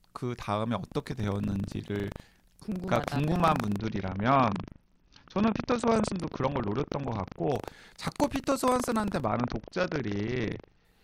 그 다음에 어떻게 되었는지를 궁금 그러니까 궁금한 분들이라면 저는 피터 소환슨도 그런 걸 노렸던 것 같고 자꾸 피터 소환슨한테 많은 독자들이